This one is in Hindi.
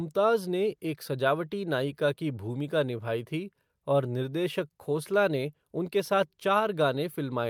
मुमताज़ ने एक सजावटी नायिका की भूमिका निभाई थी और निर्देशक खोसला ने उनके साथ चार गाने फिल्माए